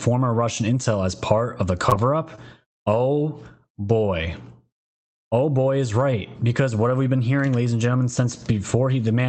former Russian intel as part of the cover up, oh boy. Oh boy is right. Because what have we been hearing, ladies and gentlemen, since before he, the man